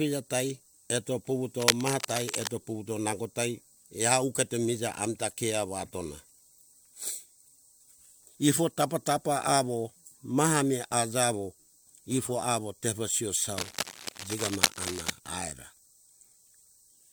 afija tai eto puvuto or mata eto puvuto eau keto miza amita kea awatona ifo tapa - tapa awo maha mi aja wo ifo awo tepo siu sau jigama amna aera